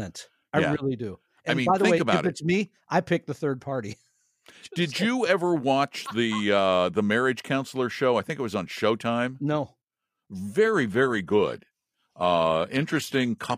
sense. I yeah. really do. And I mean, by the way, if it. it's me, I pick the third party. Did you ever watch the uh, the marriage counselor show? I think it was on Showtime. No. Very, very good. Uh, interesting couple